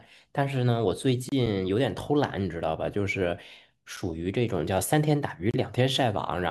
但是呢，我最近有点偷懒，你知道吧？就是属于这种叫三天打鱼两天晒网，然